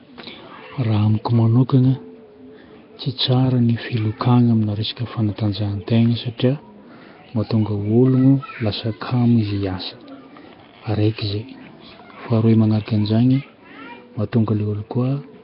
Raha amiko manokagna, tsy tsara ny filokagna amin'ny resaka fanatanjahan-tegna satria mahatonga ologno lasa kamo izy hiasa. Raiky zay. Faharoa magnaraka an'izany, mahatonga ilay olo koa